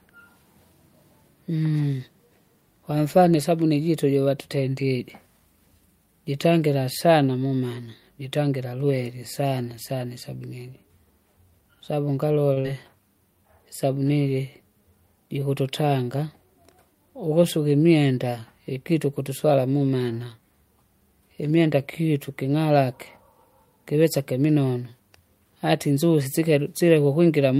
kwamfano isabuni jitu jivatutendide, jitengera sana mumana, jitangira lwire sana sana isabuni iji. Sabu ungalole, isabuni iji, jikututanga, ukusuka imyenda, ikitu ukutu swala mumana, imyenda kyitu king'alake kiwesa kiminonu, baati nzuri sikelu sileke ukwingira